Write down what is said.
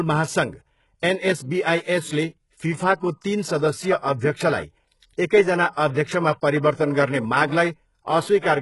महासङ्घ, एनएसबिआईएचले फिफाको तिन सदस्यीय अध्यक्षलाई एकैजना अध्यक्षमा परिवर्तन गर्ने मागलाई अस्वीकार